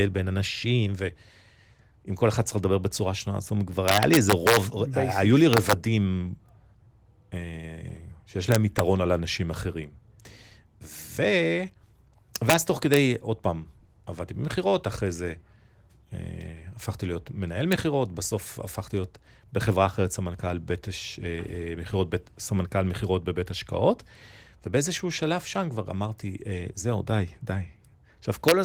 בין אנשים, ואם כל אחד צריך לדבר בצורה שונה, זאת אומרת, כבר היה לי איזה רוב, בייס. היו לי רבדים אה, שיש להם יתרון על אנשים אחרים. ו... ואז תוך כדי, עוד פעם, עבדתי במכירות, אחרי זה אה, הפכתי להיות מנהל מכירות, בסוף הפכתי להיות בחברה אחרת סמנכ"ל בית, אה, אה, מכירות, בית, סמנכ"ל מכירות בבית השקעות. אה, ובאיזשהו שלב שם כבר אמרתי, אה, זהו, די, די. עכשיו, כל